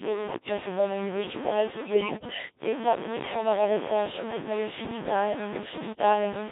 Facebook, plötzlich war mein Gesicht überall zu sehen, jeden Tag in die Kamera gequatscht und guck mal, jetzt fliege ich dahin und jetzt fliege ich dahin und